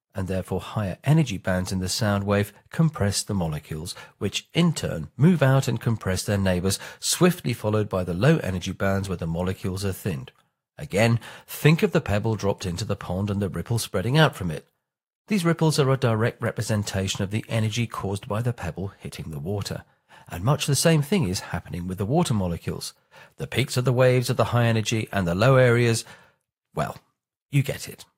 and therefore higher energy bands in the sound wave, compress the molecules, which in turn move out and compress their neighbours, swiftly followed by the low energy bands where the molecules are thinned. Again, think of the pebble dropped into the pond and the ripple spreading out from it. These ripples are a direct representation of the energy caused by the pebble hitting the water. And much the same thing is happening with the water molecules. The peaks of the waves are the high energy, and the low areas, well, you get it.